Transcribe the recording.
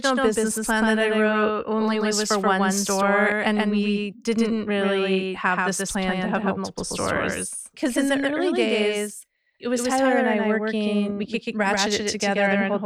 original business plan that I wrote only was for one store, and we didn't really have this plan to have multiple stores. Because in the early days, it was Tyler and I working. We could ratchet it together and